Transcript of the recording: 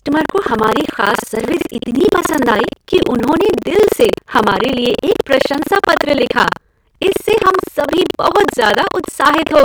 Customer को हमारी खास सर्विस इतनी पसंद आई कि उन्होंने दिल से हमारे लिए एक प्रशंसा पत्र लिखा। इससे हम सभी बहुत ज़्यादा उत्साहित हो